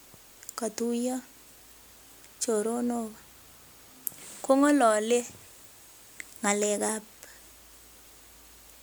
kotuiyo choronok kong'ololen ng'alekab